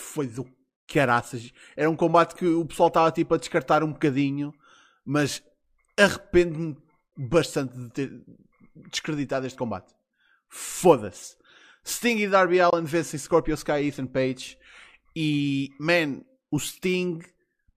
foi do caraças, era um combate que o pessoal estava tipo a descartar um bocadinho, mas arrependo-me bastante de ter descreditado este combate. Foda-se. Sting e Darby Allen vencem Scorpio Sky e Ethan Page. E, man, o Sting